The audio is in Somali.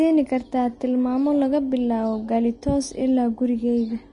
siin kartaa tilmaamo laga bilaabo galitos ilaa gurigayga